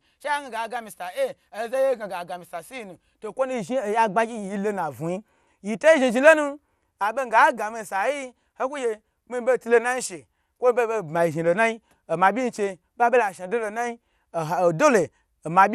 shange aga mista a zho hange aga mista c nu to okwona zhni oya gbagyi yilonavu yito zhi zhi lonu abonge agami sayi mibo tulo nayi ashe moba bma zhni lo nayin abyi che bayi bola shado lonayi aha dole oma